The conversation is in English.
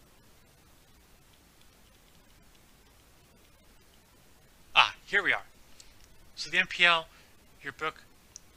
Here we are. So the MPL, your book,